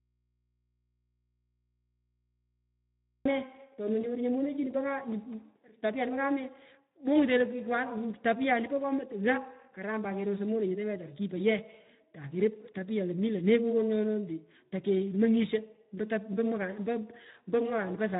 tapuya kame tomonyorunye monechini nypa ka nyupo komot gha karam pat kerosoi monechete wechara kipoy ye akerup topuya lo mi lone kokonyo ntonete tokemongisho mpo ta mpo mwakanu po